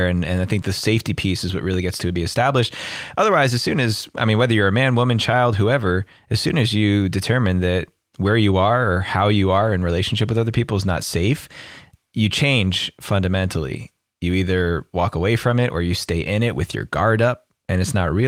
And, and I think the safety piece is what really gets to be established. Otherwise, as soon as, I mean, whether you're a man, woman, child, whoever, as soon as you determine that where you are or how you are in relationship with other people is not safe, you change fundamentally. You either walk away from it or you stay in it with your guard up and it's not real